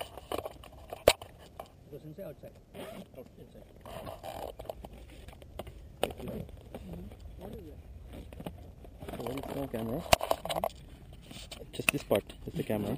रोशन से outside inside और camera just this part is the camera mm